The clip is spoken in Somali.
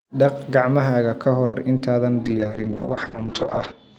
Dhaq gacmahaaga ka hor intaadan diyaarin wax cunto ah.